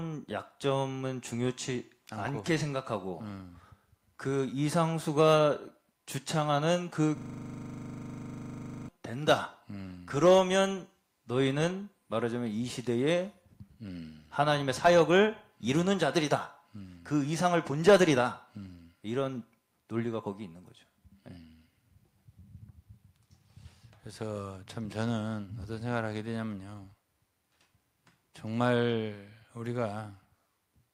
약점은 중요치 않고. 않게 생각하고 음. 그 이상수가 주창하는 그 음. 된다. 음. 그러면 너희는 말하자면 이 시대에 음. 하나님의 사역을 이루는 자들이다. 음. 그 이상을 본 자들이다. 음. 이런 논리가 거기 있는 거죠. 네. 음. 그래서 참 저는 어떤 생각을 하게 되냐면요. 정말 우리가